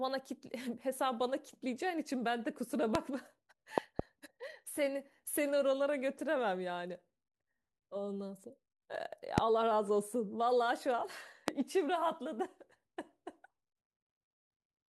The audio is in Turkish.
bana kitle hesabı bana kitleyeceğin için ben de kusura bakma. Seni seni oralara götüremem yani. Ondan sonra E, Allah razı olsun. Vallahi şu an içim rahatladı.